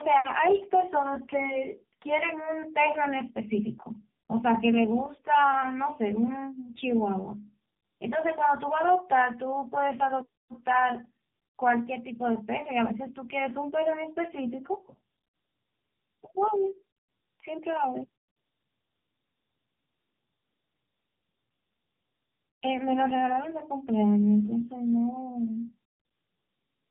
sea, hay personas que quieren un perro en específico. O sea, que le gusta, no sé, un chihuahua. Entonces, cuando tú vas a adoptar, tú puedes adoptar cualquier tipo de perro y a veces tú quieres un perro en específico. Bueno, siempre va a haber. Eh, me lo regalaron de cumpleaños, entonces no,